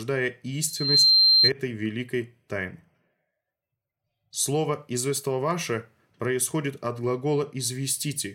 истинность этой великой тайны. Слово «известоваваше» происходит от глагола «известите»,